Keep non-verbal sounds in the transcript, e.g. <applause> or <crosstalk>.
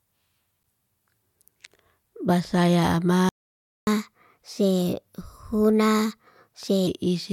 <noise> basayama se huna se isi